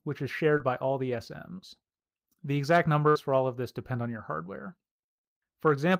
which is shared by all the SMs. The exact numbers for all of this depend on your hardware. For example,